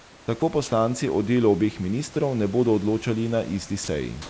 Tako poslanci o delu obeh ministrov ne bodo odločali na isti seji.